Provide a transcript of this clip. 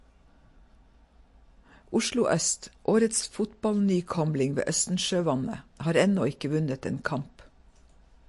Oslo Øst - årets fotballnykomling ved Østensjøvannet - har ennå ikke vunnet en kamp.